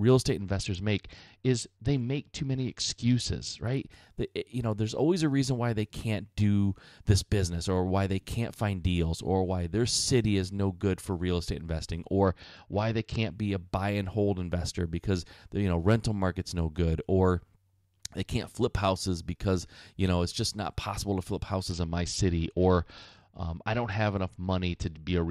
real estate investors make is they make too many excuses, right? Eh, you know, there's always a reason why they can't do this business, or why they can't find deals, or why their city is no good for real estate investing, or why they can't be a buy and hold investor because the you know rental market's no good, or they can't flip houses because you know it's just not possible to flip houses in my city, or um, I don't have enough money to be a